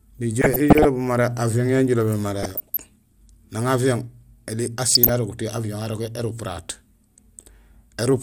Nijool injé iloob mara avion yan jilobémé mara yo. Nang avion, éli asiil alobut yo avion, gurégé érupuraat.